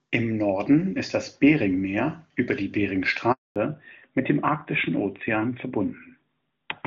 Im Norden ist das Beringmeer über die Beringstraße mit dem Arktischen Ozean verbunden.